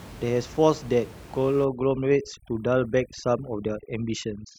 that has force that conglomerates to dial back some of their ambitions